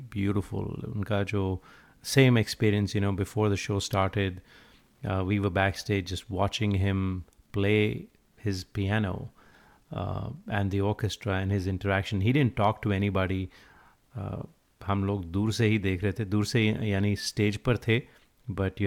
beautiful उनका जो same experience you know before the show started we were back stage just watching him play his piano uh, and the orchestra and his interaction he didn't talk to anybody uh, हम लोग दूर से ही देख रहे थे दूर से यानी स्टेज पर थे बट यू